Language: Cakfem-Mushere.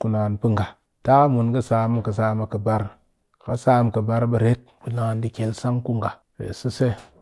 mun ka sam muw ka sam a kɨ bar kat ka sam kɨbar bi di ret naan di kyel san ku nga.